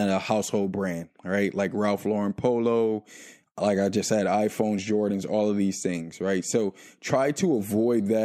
a household brand right? like ralph lauren polo like I just said, iPhones, Jordans, all of these things, right? So try to avoid